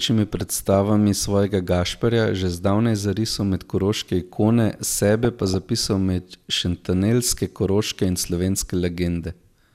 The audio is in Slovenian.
tisočimi predstavami svojega Gašperja že zdavnaj zarisal med koroške ikone, sebe pa zapisal med šentanelske, koroške in slovenske legende.